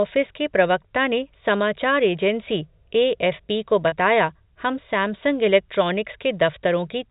office के प्रवक्ता ने समाचार एजेंसी, एएफ़पी को बताया, हम सैमसंग इलेक्ट्रॉनिक्स के दफ़्तरों की